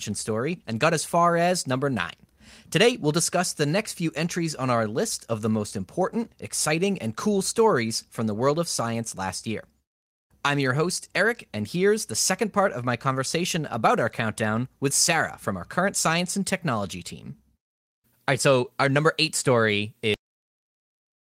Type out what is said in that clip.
mention story and got as far as number nine. Today, we'll discuss the next few entries on our list of the most important, exciting, and cool stories from the world of science last year. I'm your host, Eric, and here's the second part of my conversation about our countdown with Sarah from our current science and technology team. All right, so our number eight story is